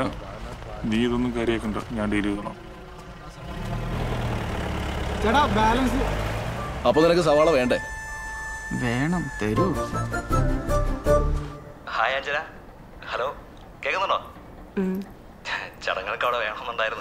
നീ ഇതൊന്നും കാര്യമാക്കണ്ട ഞാൻ ഡീൽ ചെയ്തോളാം അപ്പൊ നിനക്ക് സവാള വേണ്ടേ വേണം തരൂ ഹായ് ആഞ്ചല ഹലോ കേൾക്കുന്നുണ്ടോ ചടങ്ങൾക്ക് അവിടെ വേണമെന്നുണ്ടായിരുന്നു